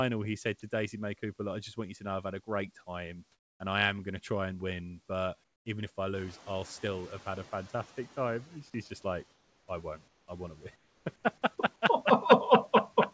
final he said to Daisy May Cooper, like, "I just want you to know I've had a great time and I am going to try and win, but even if I lose, I'll still have had a fantastic time." And she's just like, "I won't. I want to win."